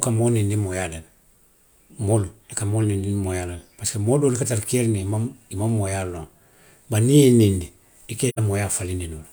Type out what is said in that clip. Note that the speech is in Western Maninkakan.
ka moo nikinndi mooyaa la le. Moolu i ka moo nikinndi mooyaa la le. Prisiko moo doolu ka tara keeriŋ ne i maŋ, i maŋ mooyaa loŋ bari niŋ i ye i nikinndi, i ka i la mooyaa falinndi noo le.